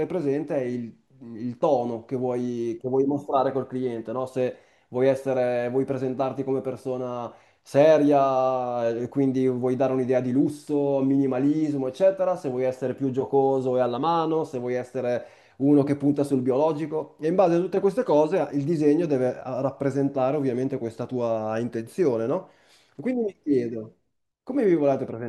presente è il il tono che vuoi, che vuoi mostrare col cliente, no? Se vuoi essere, vuoi presentarti come persona seria, e quindi vuoi dare un'idea di lusso, minimalismo, eccetera, se vuoi essere più giocoso e alla mano, se vuoi essere uno che punta sul biologico. E in base a tutte queste cose il disegno deve eh, rappresentare ovviamente questa tua intenzione, no? Quindi mi chiedo, come vi volete